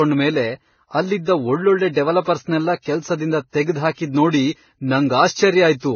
ಅಲ್ಲಿದ್ದ ಒಳ್ಳೊಳ್ಳೆ ಡೆವಲಪರ್ಸ್ನೆಲ್ಲ ಕೆಲ್ಸದಿಂದ ತೆಗ್ದ್ಹಾಕಿದ್ ನೋಡಿ ನಂಗ್ ಆಶ್ಚರ್ಯ ಆಯ್ತು.